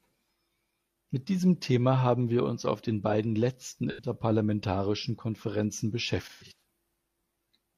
Mit diesem Thema haben wir uns auf den beiden letzten interparlamentarischen Konferenzen beschäftigt.